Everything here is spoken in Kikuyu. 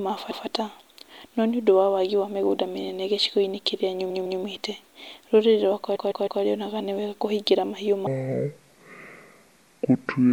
nĩma bata no nĩ ũndũ wa wagĩ wa mĩgũnda mĩnene gĩcigo-inĩ kĩrĩa nyumĩte, rũrĩrĩ rwaka rũonaga nĩ wega kũhingĩra mahiũ mao, gũtuĩra